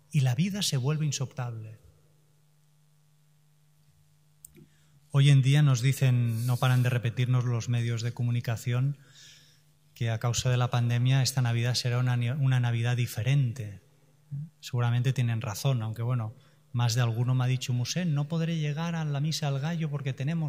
y la vida se vuelve insoportable. Hoy en día nos dicen, no paran de repetirnos los medios de comunicación, que a causa de la pandemia esta Navidad será una, Navidad diferente. Seguramente tienen razón, aunque bueno, más de alguno me ha dicho, Musén, no podré llegar a la misa al gallo porque tenemos